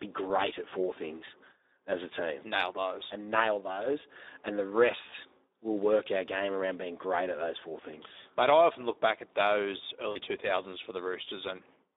be great at four things as a team. Nail those. And nail those. And the rest will work our game around being great at those four things. Mate, I often look back at those early 2000s for the Roosters and